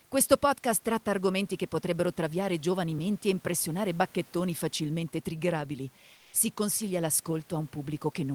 questo podcast tratta argomenti che potrebbero traviare giovani menti e impressionare bacchettoni facilmente triggerabili. Si consiglia l'ascolto a un pubblico che